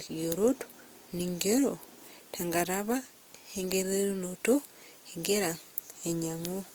kigerot ning'ero tankata apaa enkiterunoto igiraa ang'amu